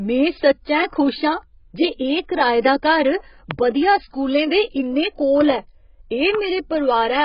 में सच्चैं खुश आं जे एह् कराए दा घर बधिया स्कूलें दे इन्ने कोल ऐ। एह् मेरे परोआरै